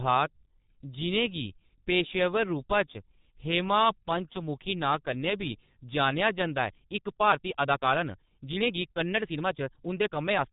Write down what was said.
प्रभात, जिʼनें गी पेशेवर रूपा च हेमा पंचमुखी नांऽ कन्नै बी जानेआ जंदा ऐ, इक भारती अदाकारा न जिʼनें गी कन्नड़ सिनेमा च उंʼदे कम्मै आस्तै